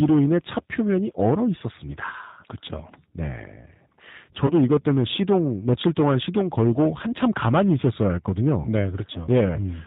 비로 인해 차 표면이 얼어 있었습니다. 그렇죠. 네. 저도 이것 때문에 시동 며칠 동안 시동 걸고 한참 가만히 있었어야 했거든요. 네, 그렇죠. 예, 음.